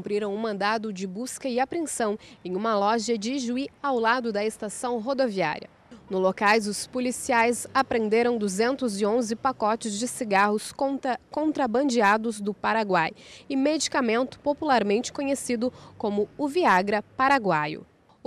cumpriram um mandado de busca e apreensão em uma loja de Juí ao lado da estação rodoviária. No locais, os policiais apreenderam 211 pacotes de cigarros contra, contrabandeados do Paraguai e medicamento popularmente conhecido como o Viagra paraguaio.